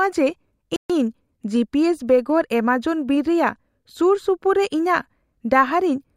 ᱡᱮ, ᱤᱧ ᱡᱤᱹᱯᱤᱹᱮᱥ ᱵᱮᱜᱚᱨ ᱮᱢᱟᱡᱚᱱ ᱵᱤᱨ ᱨᱮᱭᱟᱜ ᱥᱩᱨ ᱥᱩᱯᱩᱨ ᱨᱮ ᱤᱧᱟᱜ ᱰᱟᱦᱟᱨᱤᱧ